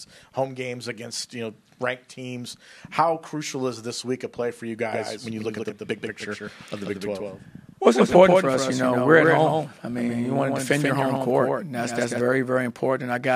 home games against you know ranked teams. How crucial is this week of play for you guys when you look at the big picture of the Big 12? Well, it's important for us. You know, we're at home. I mean, you want to defend your home court. That's that's very very important. And our